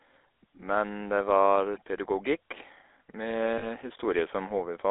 Men det var pedagogikk med historie som hovedfag.